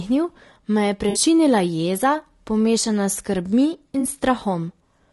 me je prešinila jeza, pomešana s skrbmi strahom.